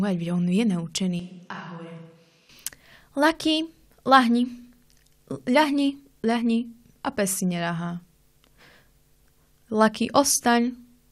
fungovať, veď on je neučený a hovoria, Laky, lahni, ľahni, ľahni a pes si neráha. Laky, ostaň,